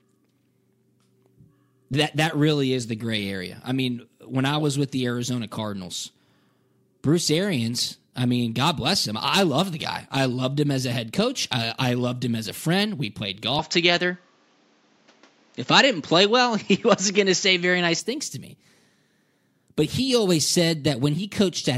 That, that really is the gray area. I mean, when I was with the Arizona Cardinals, Bruce Arians I mean, God bless him. I love the guy. I loved him as a head coach. I, I loved him as a friend. We played golf together. If I didn't play well, he wasn't going to say very nice things to me. But he always said that when he coached at